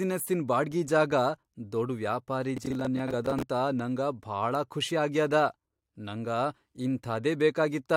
ಬಿಸಿನೆಸ್ಸಿನ್ ಬಾಡ್ಗಿ ಜಾಗಾ ದೊಡ್ ವ್ಯಾಪಾರೀ ಜಿಲ್ಲಾನ್ಯಾಗ್ ಅದಾಂತ ನಂಗ ಭಾಳ ಖುಷಿ ಆಗ್ಯಾದ. ನಂಗ ಇಂಥಾದೇ ಬೇಕಾಗಿತ್ತ.